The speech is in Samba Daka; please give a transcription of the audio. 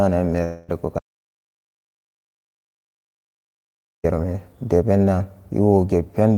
nanni in meriku tebkigeruman dependa ewoye